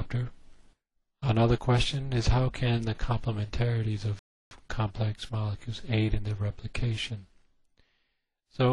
chapter. Another question is how can the complementarities of complex molecules aid in their replication? So